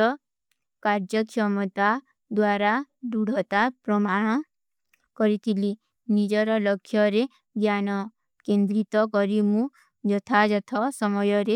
କାର୍ଜକ ଶମତା ଦ୍ଵାରା ଡୂଢଥତା ପ୍ରମାନ କରିତିଲୀ। ଦନ୍ଯଵାଦ, ମୁଂ ନିଯମିତ ଭାଵେ ଅଧିକାରିଂଗ ସହିତ ଜୋଗଜଗ କରୂତିଲୀ ଏବଂଗ ଡୂଢଥତା ଡୂଢଥତା